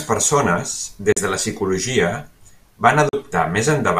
persones, des de la psicologia, van adoptar més